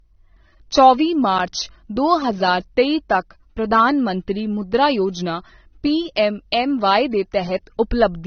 ਚੌਵੀ ਮਾਰਚ ਦੋ ਹਜ਼ਾਰ ਤੇਈ ਤੱਕ ਪ੍ਰਧਾਨ ਮੰਤਰੀ ਮੁਦ੍ਰਾ ਯੋਜਨਾ ਪੀਐੱਮਐੱਮਵਾਈ ਦੇ ਤਹਿਤ ਉਪਬਲਧੀਆਂ